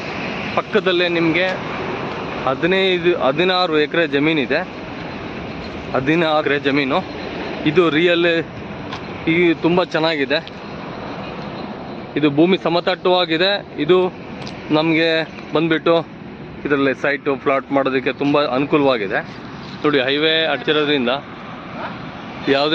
ಪಕ್ಕದಲ್ಲೇ ನಿಮಗೆ ಹದಿನೈದು ಹದಿನಾರು ಎಕರೆ ಜಮೀನಿದೆ ಹದಿನಾರು ಎಕರೆ ಜಮೀನು ಇದು ರಿಯಲ್ ಈ ತುಂಬ ಚೆನ್ನಾಗಿದೆ ಇದು ಭೂಮಿ ಸಮತಟ್ಟವಾಗಿದೆ ಇದು ನಮಗೆ ಬಂದುಬಿಟ್ಟು ಇದರಲ್ಲಿ ಸೈಟು ಫ್ಲಾಟ್ ಮಾಡೋದಕ್ಕೆ ತುಂಬ ಅನುಕೂಲವಾಗಿದೆ ನೋಡಿ ಹೈವೇ ಅಟ್ಯಾಚ್ ಇರೋದ್ರಿಂದ ಯಾವುದೇ